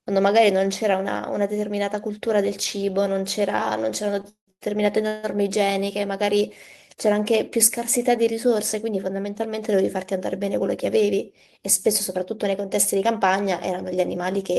quando magari non c'era una, una determinata cultura del cibo, non c'era- non c'erano determinate norme igieniche, magari c'era anche più scarsità di risorse, quindi fondamentalmente dovevi farti andare bene quello che avevi e spesso, soprattutto nei contesti di campagna, erano gli animali